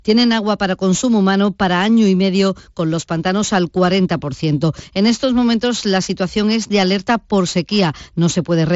tienen agua para consumo humano para año y medio con los pantanos al 40%. En estos momentos la situación es de alerta por sequía. No se puede